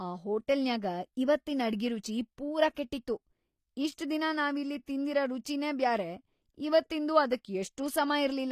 ಆ ಹೋಟಲ್‌ನ್ಯಾಗ ಇವತ್ತಿನ್‌ ಅಡ್ಗಿ ರುಚಿ‌ ಪೂರಾ ಕೆಟ್ಟಿತ್ತು. ಇಷ್ಟ್‌ ದಿನಾ ನಾವಿಲ್ಲಿ ತಿಂದಿರ ರುಚಿನೇ ಬ್ಯಾರೆ ಇವತ್ತಿಂದು ಅದಕ್‌ ಎಷ್ಟೂ ಸಮಾ ಇರ್ಲಿಲ್ಲಾ.